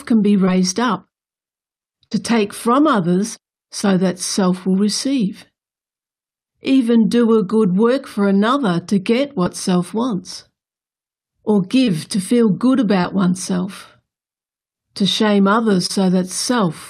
can be raised up, to take from others so that self will receive. Even do a good work for another to get what self wants. Or give to feel good about oneself. To shame others so that self